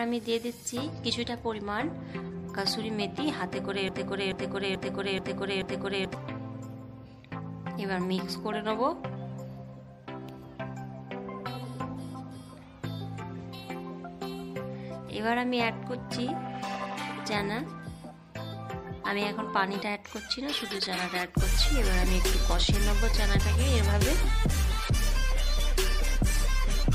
আমি দিয়ে দিচ্ছি কিছুটা পরিমাণ কাসুরি মেথি হাতে করে এবার মিক্স করে নেবো এবার আমি অ্যাড করছি চানা আমি এখন পানিটা অ্যাড করছি না শুধু চানাটা অ্যাড করছি এবার আমি একটু কষে নেবো চানাটাকে এভাবে